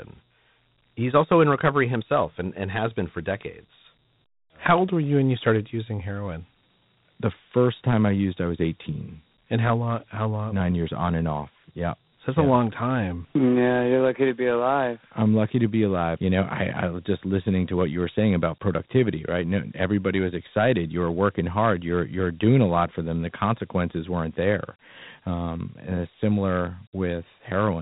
He's also in recovery himself and, and has been for decades. How old were you when you started using heroin? The first time I used, I was 18. And how long? How long? Nine years on and off. Yeah. So that's yeah. a long time. Yeah, you're lucky to be alive. I'm lucky to be alive. You know, I, I was just listening to what you were saying about productivity, right? No, everybody was excited. You were working hard. You're you're doing a lot for them. The consequences weren't there. Um, and it's similar with heroin,